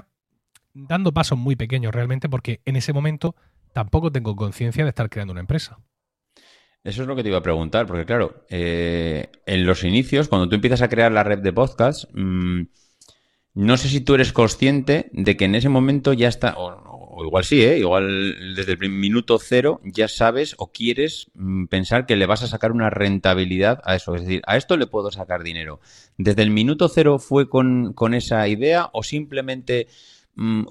dando pasos muy pequeños realmente, porque en ese momento tampoco tengo conciencia de estar creando una empresa. Eso es lo que te iba a preguntar, porque claro, eh, en los inicios, cuando tú empiezas a crear la red de podcast, mm, no sé si tú eres consciente de que en ese momento ya está, o, igual sí, ¿eh? igual desde el minuto cero ya sabes o quieres mm, pensar que le vas a sacar una rentabilidad a eso. Es decir, a esto le puedo sacar dinero. ¿Desde el minuto cero fue con, esa idea o simplemente mm,